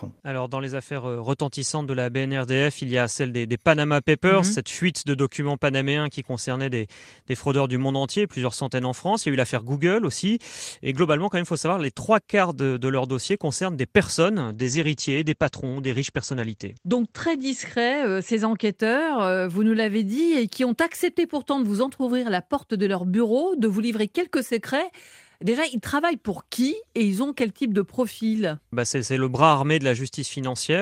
fonds. Alors dans les affaires euh, retentissantes de la BNRDF, il y a celle des, Panama Papers, mhm. cette fuite de documents panaméens qui concernait des, fraudeurs du monde entier, plusieurs centaines en France. Il y a eu l'affaire Google aussi. Et globalement, quand même, il faut savoir, les trois quarts de, leur leurs dossiers concernent des personnes, des héritiers, des patrons, des riches personnalités. Donc très discrets, euh, ces enquêteurs, vous nous l'avez dit, et qui ont accepté pourtant de vous entr'ouvrir la porte de leur bureau, de vous livrer quelques secrets. Déjà, ils travaillent pour qui et ils ont quel type de profil bah, C'est le bras armé de la justice financière.